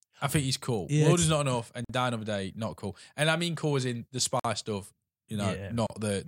I think he's cool. Yeah, World is not enough, and Die Another Day, not cool. And I mean cool in the spy stuff, you know, yeah. not the